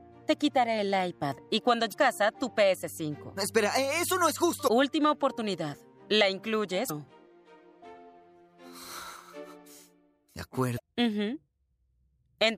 te quitaré el iPad y cuando casa, tu PS5. Espera, eh, eso no es justo. Última oportunidad. ¿La incluyes no? De acuerdo. Entra